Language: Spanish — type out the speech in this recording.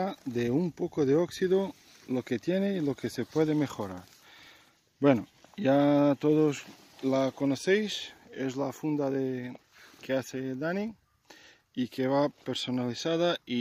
de un poco de óxido lo que tiene y lo que se puede mejorar bueno, ya todos la conocéis es la funda de, que hace Dani y que va personalizada y